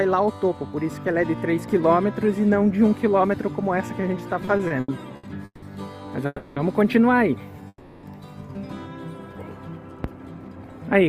lá ao topo, por isso que ela é de 3 km e não de 1 km como essa que a gente está fazendo. Mas vamos continuar aí. Aí